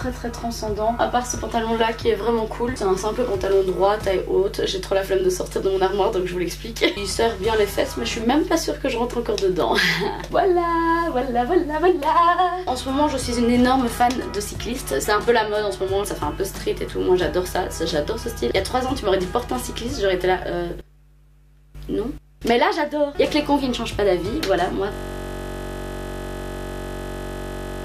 très transcendant. À part ce pantalon-là qui est vraiment cool. C'est un simple pantalon droit, taille haute. J'ai trop la flemme de sortir de mon armoire, donc je vous l'explique. Il serre bien les fesses, mais je suis même pas sûre que je rentre encore dedans. voilà, voilà, voilà, voilà. En ce moment, je suis une énorme fan de cyclistes. C'est un peu la mode en ce moment, ça fait un peu street et tout. Moi, j'adore ça, j'adore ce style. Il y a trois ans, tu m'aurais dit porte un cycliste, j'aurais été là, euh, Non mais là j'adore. Il n'y a que les cons qui ne changent pas d'avis. Voilà, moi pour